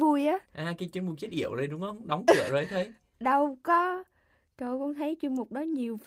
vui á. À cái chuyên mục chết yểu đây đúng không? Đóng cửa rồi thấy. Đâu có. Trời ơi, con thấy chuyên mục đó nhiều